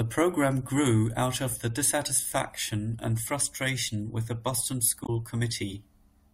The program grew out of the dissatisfaction and frustration with the Boston School Committee.